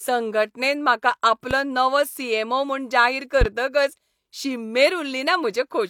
संघटनेन म्हाका आपलो नवो सी. ऍम. ओ. म्हूण जाहीर करतकच शीम मेर उरलीना म्हजे खोशयेक.